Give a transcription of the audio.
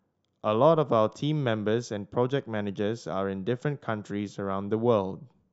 a lot of our team members and project managers are in different countries around the world